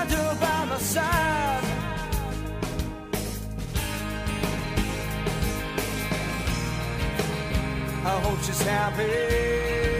hope she's happy.